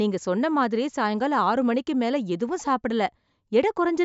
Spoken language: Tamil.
நீங்க சொன்ன மாதிரி சாயங்காலம் ஆறு மணிக்கு மேல எதுவும் சாப்பிடல, எடை குறைஞ்சுருச்சு